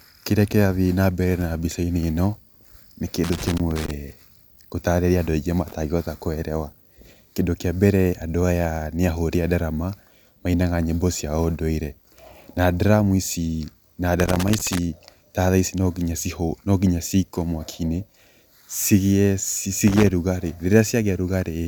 Kĩrĩa kĩrathiĩ na mbere mbica-inĩ ĩno nĩ kĩndũ kĩmwe ngũtarĩria andũ aingĩ matangĩhota kuelewa kĩndũ kĩa mbere andũ aya nĩ ahũri a ndarama mainaga nyĩmbo cia ũndũire na drum ici na ndarama ici ta thaa ici no nginya ciikio mwaka-inĩ cigĩe, cigĩe ũrugarĩ, rĩrĩa ciagĩa ũrugarĩ ĩĩ